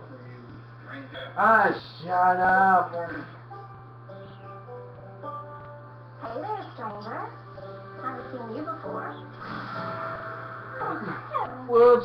from you Ah, shut up. Hey there, stranger. Haven't seen you before. Whoops.